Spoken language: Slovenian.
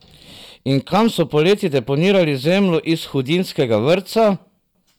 In kam so poleti deponirali zemljo iz hudinjskega vrtca?